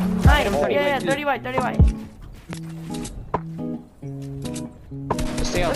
white. yeah, yeah, 30 white, 30 white. Stay Look